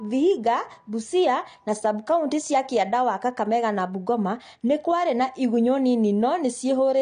Vihiga, Busia, na sabkauntĩ cia kianda wa Kakamega na Bungoma nĩkwarĩ na igunyu nini no nĩcihũrĩtwo